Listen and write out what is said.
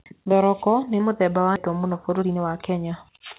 Thoroko nĩ mũthemba wa wendetwo mũno bũrũri-inĩ wa Kenya.